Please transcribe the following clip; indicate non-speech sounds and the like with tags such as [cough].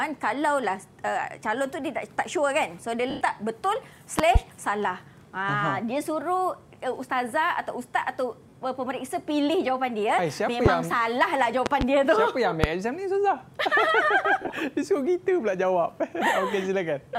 Kalaulah uh, calon tu dia tak, tak sure kan? So dia letak betul slash salah. Ha, dia suruh uh, ustazah atau ustaz atau pemeriksa pilih jawapan dia. Hai, siapa Memang yang... salah lah jawapan dia tu. Siapa yang ambil exam ni susah? [laughs] dia suruh kita pula jawab. [laughs] Okey, silakan.